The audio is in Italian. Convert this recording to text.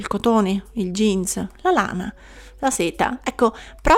Il cotone, il jeans, la lana, la seta? Ecco, prova